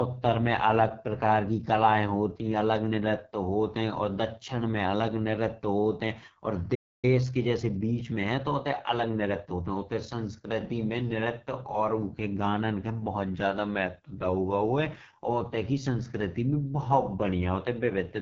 उत्तर में अलग प्रकार की कलाएँ होती ही। उत्तर में अलग प्रकार की कलाएँ होती ही अलग नृत्य होते हैं। और दक्षिण में अलग नृत्य होते हैं और देश के बीच में अलग नृत्य होते हैं। उत्ते की संस्कृति में नृत्य और उनके गानों के बहुत ज्यादा महत्व देना गया है। उत्ते की संस्कृति भी बहुत बढ़िया है उत्ते पे विविधता